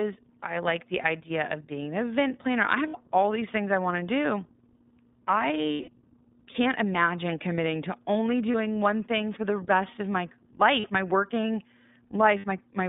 I like the idea of being an event planner. I have all these things I want to do. I can't imagine committing to only doing one thing for the rest of my life, my working life, my my